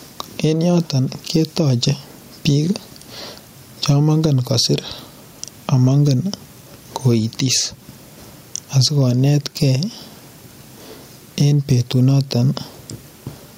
en yotok ketoche piik cho maingen kosir amaingen koitis asikonetkei en petut noton